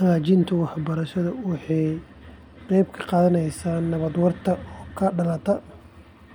Hagaajinta waxbarashada waxay qayb ka qaadanaysaa nabad waarta oo ka dhalata .